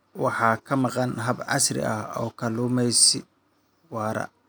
waxaa ka maqan habab casri ah oo kalluumeysi waara.